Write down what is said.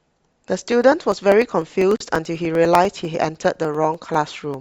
the student was very confused until he realised he entered the wrong classroom